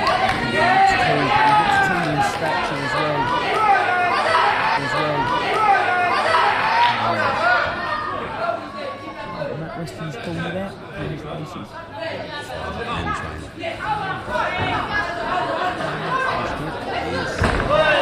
looks tall, he looks tall as well. Western's his And China.